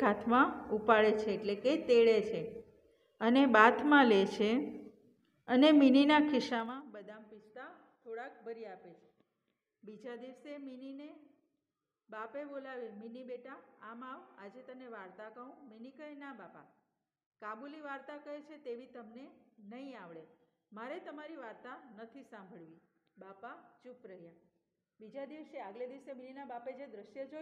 હાથમાં ઉપાડે છે એટલે કે તેડે છે અને બાથમાં લે છે અને મિનીના ખિસ્સામાં બદામ પિસ્તા થોડાક ભરી આપે છે બીજા દિવસે મિનીને બાપે બોલાવી મિની બેટા આમ આવ આજે તને વાર્તા કહું મિની કહે ના બાપા કાબુલી વાર્તા કહે છે તેવી તમને નહીં આવડે મારે તમારી વાર્તા નથી સાંભળવી બાપા ચૂપ રહ્યા બીજા દિવસે આગલે દિવસે મિનીના બાપે જે દ્રશ્ય